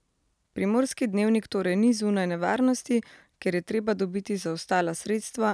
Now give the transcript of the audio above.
Primorski dnevnik torej ni zunaj nevarnosti, ker je treba dobiti zaostala sredstva